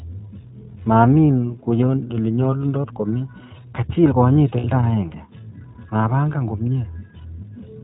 main konyo ole nyalunot komin kochill konyit oldo agenge mabangan komie